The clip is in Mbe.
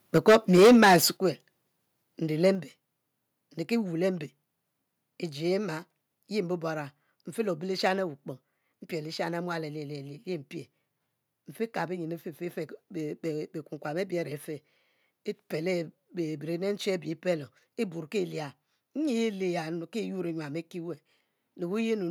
Mi mma e'sukuel mei le mbe, nri ki wu lembe e'jimma yi mbubuom mfe le obe lishani awukpo mpie lishami mual elie lielie yimpie mfi kabo bikuam abirefe e'pello birinchi abibfe iburki liu nyi, ye e'lie ya ki e'yur nyuam e'kiweh le wuye